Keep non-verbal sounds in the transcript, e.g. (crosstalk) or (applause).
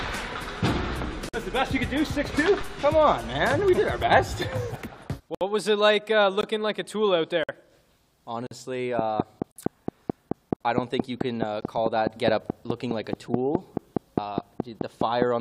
the best you could do? Six two? Come on, man. We did our best. (laughs) what was it like uh, looking like a tool out there? Honestly, uh, I don't think you can uh, call that get up looking like a tool. Uh, the fire on